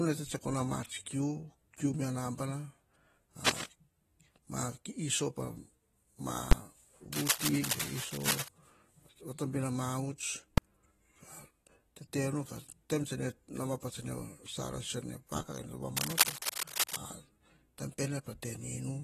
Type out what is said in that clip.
ene tsi tsiako no ma tsi kiu, kiu me nambana, ma iso pa ma vu ti, ge iso pa vatobi ra ma uts, tete nuu. Taim tse ne sara sisio no eng to paka ka vama noto, taim pene pa te en inu,